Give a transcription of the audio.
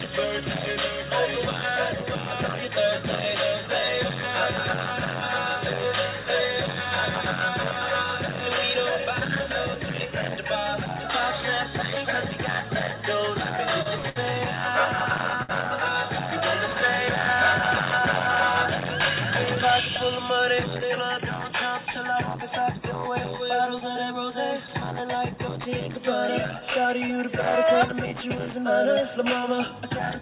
your birthday. my we don't buy no drinks at the bar. Pop champagne, cause we got that dough. money. they love up, don't jump till I walk inside the doorway. Bottles of that rose, smiling like Dolce and Gabbana. Shout to you the baddest, wanna meet you as an honor. La mama, I got a